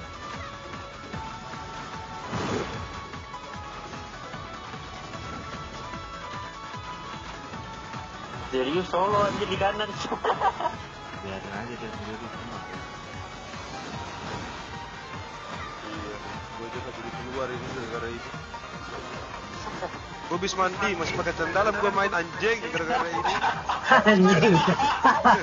Serius solo aja di kanan. Biarin aja dia sendiri semua iya gue juga jadi keluar ini gara-gara ini gue bis mandi masih pakai celana dalam gue main anjing gara-gara ini